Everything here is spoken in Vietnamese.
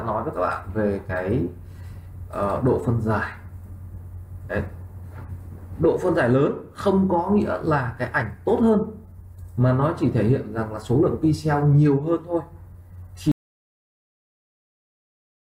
nói với các bạn về cái uh, độ phân giải Đấy. độ phân giải lớn không có nghĩa là cái ảnh tốt hơn mà nó chỉ thể hiện rằng là số lượng pixel nhiều hơn thôi thì